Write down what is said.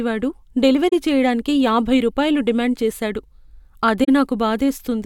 వాడు డెలివరీ చేయడానికి యాభై రూపాయలు డిమాండ్ చేశాడు, అదే నాకు బాధేస్తుంది.